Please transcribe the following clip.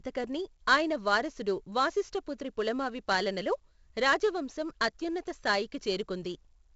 శాతకర్ణి, ఆయన వారసుడు వాసిష్ఠిపుత్ర పులమావి పాలనలో రాజవంశం అత్యున్నత స్థాయికి చేరుకుంది.